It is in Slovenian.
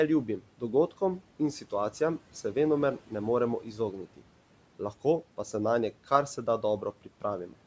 Neljubim dogodkom in situacijam se venomer ne moremo izogniti, lahko pa se nanje kar se da dobro pripravimo.